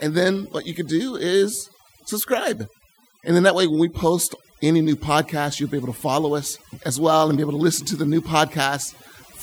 And then what you could do is subscribe. And then that way, when we post any new podcast, you'll be able to follow us as well and be able to listen to the new podcast